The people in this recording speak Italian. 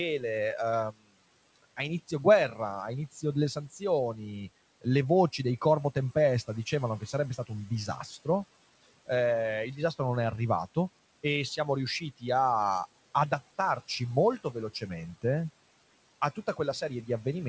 Michele. Um, a inizio guerra, a inizio delle sanzioni, le voci dei Corvo Tempesta dicevano che sarebbe stato un disastro. Eh, il disastro non è arrivato e siamo riusciti a adattarci molto velocemente a tutta quella serie di avvenimenti